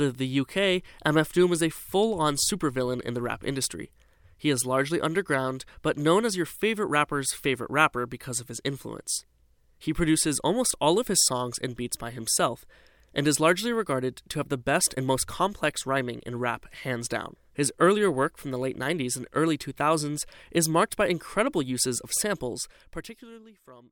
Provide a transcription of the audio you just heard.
of the UK, MF Doom is a full on supervillain in the rap industry. He is largely underground, but known as your favorite rapper's favorite rapper because of his influence. He produces almost all of his songs and beats by himself, and is largely regarded to have the best and most complex rhyming in rap, hands down. His earlier work from the late 90s and early 2000s is marked by incredible uses of samples, particularly from